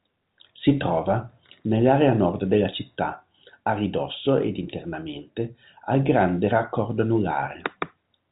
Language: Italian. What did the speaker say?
Si trova nell'area nord della città, a ridosso ed internamente al Grande Raccordo Anulare.